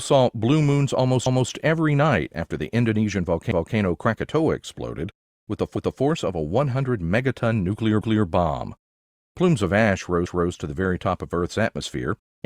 saw blue moons almost every night after the Indonesian volcano Krakatoa exploded with the force of a 100 megaton nuclear bomb. Plumes of ash rose to the very top of Earth's atmosphere,